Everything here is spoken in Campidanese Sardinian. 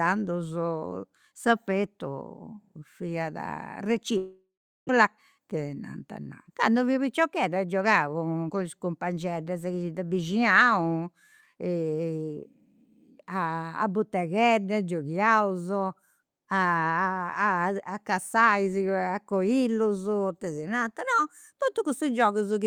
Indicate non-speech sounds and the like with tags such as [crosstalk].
inzandus s'affetu fiat reciproco, là. [unintelligible] Candu fiu piciochedda giogau cun cun is cumpangeddas chi de bixinau, [hesitation] a buteghedda gioghiaus, a cassai a conillus, tesinanta, no totus cussus giogus chi